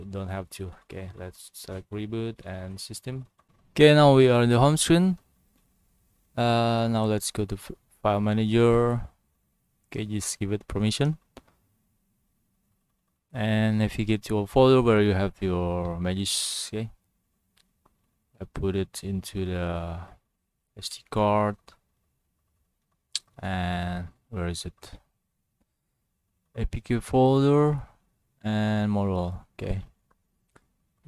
don't have to okay let's select reboot and system okay now we are in the home screen uh now let's go to file manager okay just give it permission and if you get your folder where you have your Magisk, okay I put it into the SD card and where is it APK folder and model okay